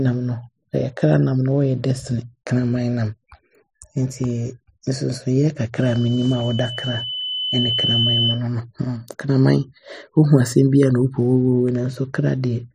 nam no kyerɛ sɛ kra nam ɔɔdɛ sene kramane nam. Enti nsonsonoeɛ a ɔda kra ne kramane ntam ne